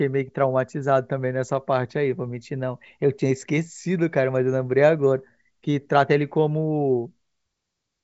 meio que traumatizado também nessa parte aí, vou mentir não. Eu tinha esquecido, cara, mas eu lembrei agora que trata ele como,